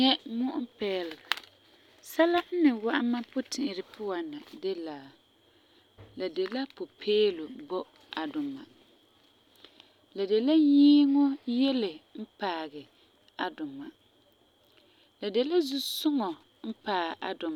nyɛ mu'umpɛɛlega sɛla n ni wa'am mam puti'iren na de la: La de la Pupeelum bo a duma, la de la nyiiŋɔ yele n paagɛ a duma, la de la zusuŋɔ n paɛ a duma